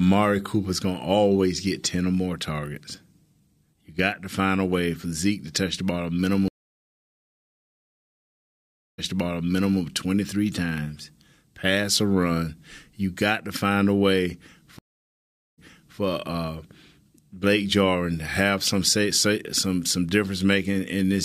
Amari Cooper's going to always get 10 or more targets. You got to find a way for Zeke to touch the ball a minimum of 23 times, pass or run. You got to find a way for uh, Blake Jarwin to have some say, say, some some difference making in this